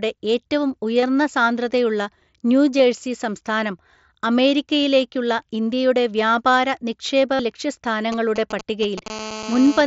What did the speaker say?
ഏറ്റവും ഉയർന്ന സാന്ദ്രതയുള്ള ന്യൂജേഴ്സി സംസ്ഥാനം അമേരിക്കയിലേയ്ക്കുള്ള ഇന്ത്യയുടെ വ്യാപാര, നിക്ഷേപ ലക്ഷ്യസ്ഥാനങ്ങളുടെ പട്ടികയില്‍ മുൻപന്തിയില്‍